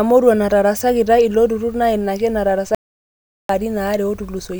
inamurua natarasakita iloturur na ina ake natarasakita larin are otulusoitie.